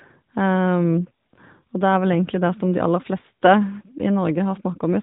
Og det er vel egentlig det som de aller fleste i Norge har snakka om i